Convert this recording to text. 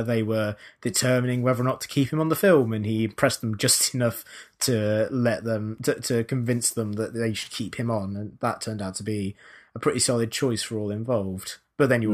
they were determining whether or not to keep him on the film and he impressed them just enough to let them to, to convince them that they should keep him on and that turned out to be a pretty solid choice for all involved but then you mm.